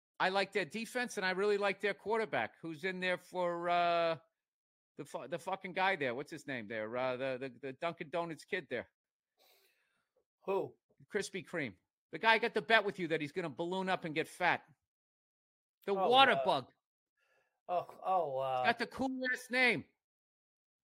I like their defense, and I really like their quarterback, who's in there for uh, the the fucking guy there. What's his name there? Uh, the, the the Dunkin' Donuts kid there. Who? Krispy Kreme. The guy I got the bet with you that he's going to balloon up and get fat. The oh, water uh, bug. Oh, oh, uh, got the coolest name.